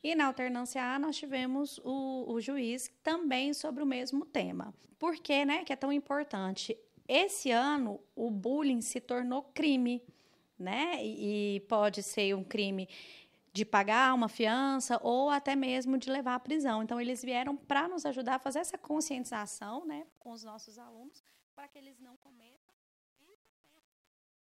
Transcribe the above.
E na alternância A, nós tivemos o, o juiz também sobre o mesmo tema. Por que, né, que é tão importante? Esse ano, o bullying se tornou crime, né? e, e pode ser um crime de pagar uma fiança ou até mesmo de levar à prisão. Então, eles vieram para nos ajudar a fazer essa conscientização né, com os nossos alunos, para que eles não cometam e também reforçar